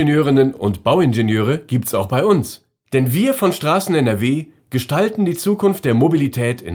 Bauingenieurinnen und Bauingenieure gibt's auch bei uns. Denn wir von Straßen NRW gestalten die Zukunft der Mobilität in